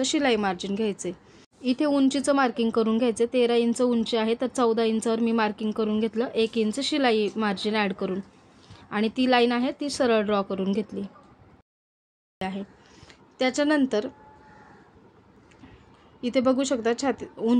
शिलाई मार्जिन घ्यायचे इथे उंचीचं मार्किंग करून घ्यायचं तेरा इंच उंची आहे तर चौदा इंचावर मी मार्किंग करून घेतलं एक इंच शिलाई मार्जिन ॲड करून आणि ती लाईन आहे ती सरळ ड्रॉ करून घेतली आहे त्याच्यानंतर इथे बघू शकता छाती